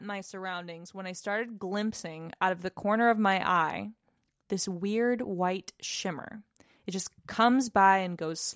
my surroundings when I started glimpsing out of the corner of my eye this weird white shimmer. It just comes by and goes